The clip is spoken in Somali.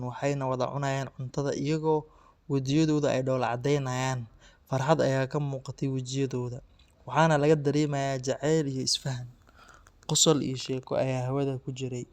waxayna wada cunayeen cuntada iyaga oo wejiyadoodu ay dhoola caddeynayaan. Farxad ayaa ka muuqatay wajiyadooda, waxaana laga dareemayay jacayl iyo isfaham. Qosol iyo sheeko ayaa hawada ku jiray,